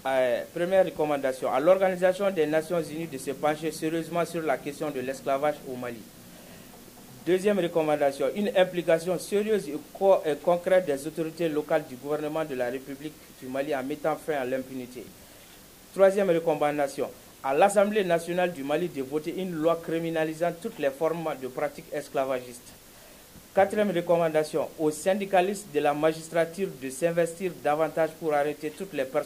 première recommandation, à l'Organisation des Nations Unies de se pencher sérieusement sur la question de l'esclavage au Mali. Deuxième recommandation, une implication sérieuse et, concrète des autorités locales du gouvernement de la République du Mali en mettant fin à l'impunité. Troisième recommandation, à l'Assemblée nationale du Mali de voter une loi criminalisant toutes les formes de pratiques esclavagistes. Quatrième recommandation, aux syndicalistes de la magistrature de s'investir davantage pour arrêter toutes les personnes